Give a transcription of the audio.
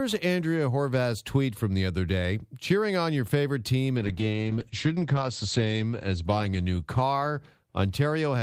here's Andrea Horwath's tweet from the other day. Cheering on your favorite team at a game shouldn't cost the same as buying a new car Ontario